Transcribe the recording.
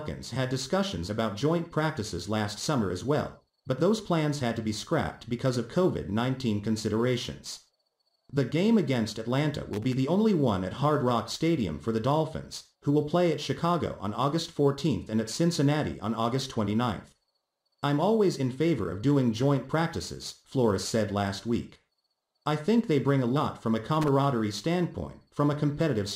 Falcons had discussions about joint practices last summer as well, but those plans had to be scrapped because of COVID-19 considerations. The game against Atlanta will be the only one at Hard Rock Stadium for the Dolphins, who will play at Chicago on August 14th and at Cincinnati on August 29th. I'm always in favor of doing joint practices, Flores said last week. I think they bring a lot from a camaraderie standpoint, from a competitive